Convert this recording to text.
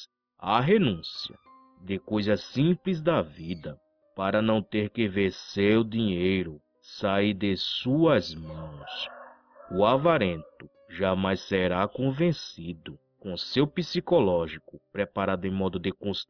a renúncia de coisas simples da vida para não ter que ver seu dinheiro sair de suas mãos. O avarento jamais será convencido. Com seu psicológico preparado em modo de constante